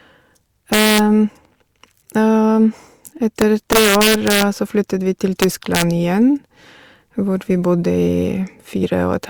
Og etter tre år så flyttet vi til Tyskland igjen, hvor vi bodde i fire og et